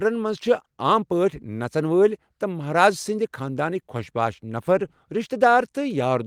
منٛز چھِ عام پٲٹھۍ نژن وٲلۍ تہٕ مہراز سٕنٛدِ خانٛدانٕکۍ خۄش باش نفر، رِشتہٕ دار تہٕ یار